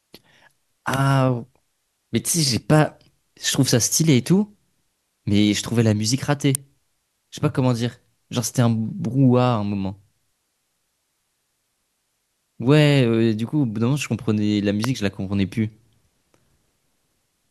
Ah, mais tu sais, j'ai pas. Je trouve ça stylé et tout, mais je trouvais la musique ratée. Je sais pas comment dire. Genre, c'était un brouhaha à un moment. Ouais, euh, du coup, au bout d'un moment, je comprenais la musique, je la comprenais plus.